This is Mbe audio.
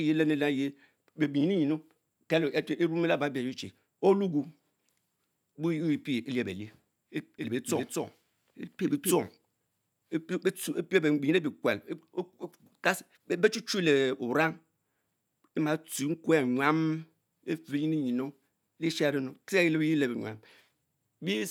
eyie leni lenu che lee nyinumu kelo emmu laba chie alogo buyer pie eliabetien les biterong epod epie benjin ebie kuel that is bichuchule wurang, ematsue nkwe elk nyoum efimenn sinn kie lubeye lebo oven,